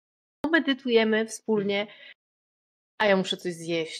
pomedytujemy wspólnie, a ja muszę coś zjeść.